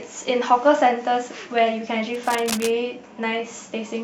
it's in hawker centers where you can actually find very nice tasting